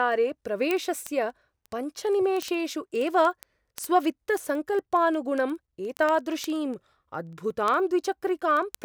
प्रवेशस्य पञ्चनिमेषेषु एव स्ववित्तसंकल्पानुगुणम् एतादृशीम् अद्भुतां द्विचक्रिकां